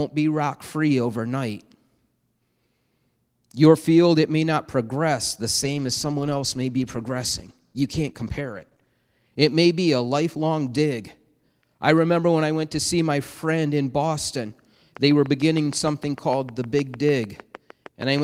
won't be rock free overnight. Your field, it may not progress the same as someone else may be progressing. You can't compare it. It may be a lifelong dig. I remember when I went to see my friend in Boston, they were beginning something called the Big Dig. And I went to